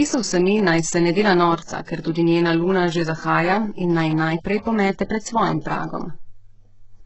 Napisal sem ji, naj se ne dela norca, ker tudi njena luna že zahaja, in naj najprej pomete pred svojim pragom.